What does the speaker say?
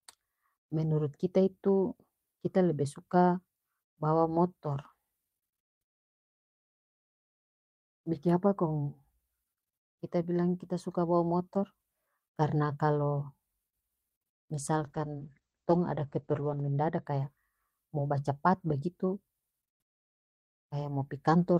menurut kita itu kita lebe suka bawa motor bikiapa kong kita bilang kita suka bawa motor karena kalo misalkan tong ada keperluan mendadak kaya mo bacapat bagitu kaya mo pi kantor